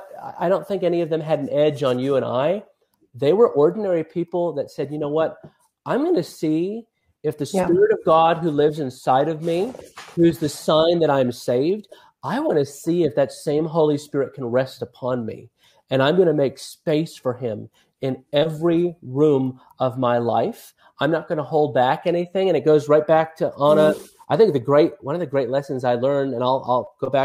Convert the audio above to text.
I don't think any of them had an edge on you and I. They were ordinary people that said, you know what? I'm going to see if the yeah. Spirit of God who lives inside of me, who's the sign that I'm saved, I want to see if that same Holy Spirit can rest upon me. And I'm going to make space for him in every room of my life. I'm not going to hold back anything. And it goes right back to Ana. Mm-hmm. I think the great, one of the great lessons I learned, and I'll, I'll go back